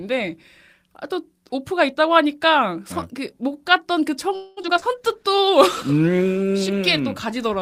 네. 아, 또 오프가 있다고 하니까 선, 네. 그, 못 갔던 그 청주가 선뜻 또 음~ 쉽게 또 가지더라고요.